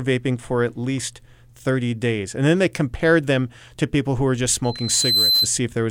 vaping for at least 30 days. And then they compared them to people who were just smoking cigarettes to see if there was